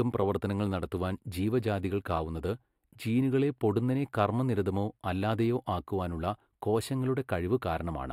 പ്രവർത്തനങ്ങൾ നടത്തുവാൻ ജീവജാതികൾക്കാവുന്നത്, ജീനുകളെ പൊടുന്നനെ കർമ്മനിരതമോ അല്ലാതെയോ ആക്കുവാനുള്ള കോശങ്ങളുടെ കഴിവ് കാരണമാണ്.